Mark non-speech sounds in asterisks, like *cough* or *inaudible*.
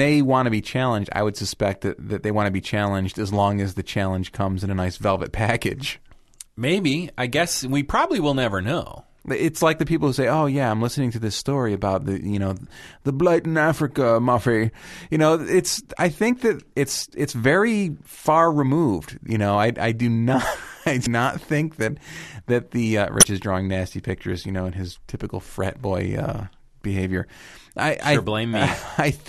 they want to be challenged, I would suspect that, that they want to be challenged as long as the challenge comes in a nice velvet package. Maybe. I guess we probably will never know. It's like the people who say, "Oh yeah, I'm listening to this story about the you know the blight in Africa, Muffy." You know, it's I think that it's it's very far removed. You know, I I do not *laughs* I do not think that that the uh, Rich is drawing nasty pictures. You know, in his typical frat boy uh, behavior. I, sure I blame me. *laughs* I,